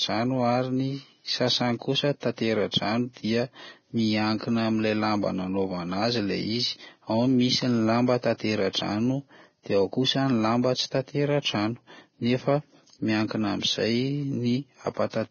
ary ny sasany kosa tantera-drano dia miankina amin'ilay lamba nanaovana azy ilay izy, ao misy ny lamba tantera-drano, de ao kosa ny lamba tsy tantera-drano nefa miankina amin'izay ny hampahatanteraka